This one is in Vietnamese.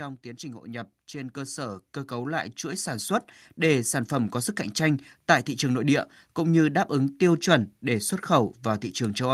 trong tiến trình hội nhập trên cơ sở cơ cấu lại chuỗi sản xuất để sản phẩm có sức cạnh tranh tại thị trường nội địa cũng như đáp ứng tiêu chuẩn để xuất khẩu vào thị trường châu